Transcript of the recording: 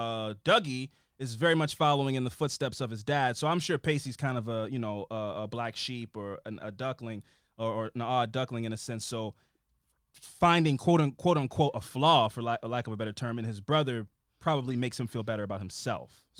uh, Dougie is very much following in the footsteps of his dad. So I'm sure Pacey's kind of a you know a, a black sheep or an, a duckling or, or, an odd duckling in a sense. So finding quote unquote unquote a flaw for a lack of a better term in his brother probably makes him feel better about himself. So